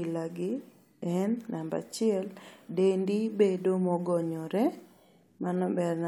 ailagi en namba achiel dendi bedo mogonyore mano ber